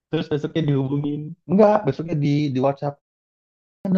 Terus besoknya dihubungin. Enggak, besoknya di di WhatsApp. mana?